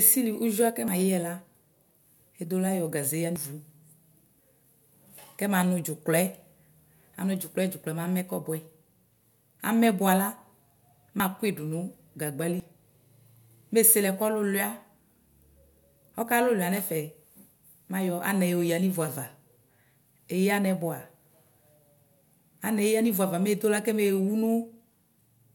sɩlɩ ʋzʋa kɛma yɛla mɛ yayɔ gaze yanʋ wʋ kɛmanʋ dzʋklɔɛ anʋ dzʋklɔɛ dzʋklɔɛ mamɛ kɔbʋɛ ama bʋala makʋɩ dʋnʋ gagbalɩ meselɛ kɔlʋlʋa ɔkalʋlɩna nɛfɛ mayɔ anɛ yɔya nʋ wʋ ava eya anɛ bʋa anɛ yanʋ wʋ ava medola kɛmewʋ nʋ